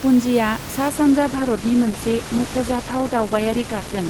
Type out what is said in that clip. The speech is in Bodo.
चेरापून्जीआ सा सानजा भारतनि मोनसे मख'जाथाव दावबायारि गाथोन।